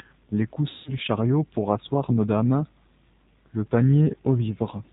Les coussins du chariot pour asseoir nos dames… le panier aux vivres…